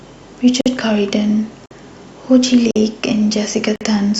Richard Corridon Ho Chee Lick and Jessica Tan